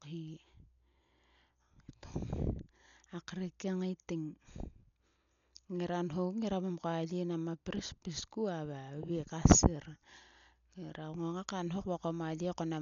he. A kre ke ngaiting. Ngira aho ngira vokom ko a ye nera pris pi ku. A vek. a ssir. Ngira a ngongai kvokom a ye ko nera